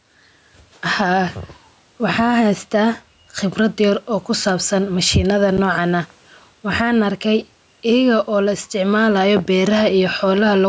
Ha, waxaan haystaa qibrad yar oo kusaabsan mashinadha noocan ah. Waxaan arkey iyaga oo laisticmalaayo beeraha iyo xoolaha